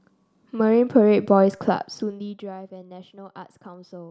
Marine Parade Boys Club Soon Lee Drive and National Arts Council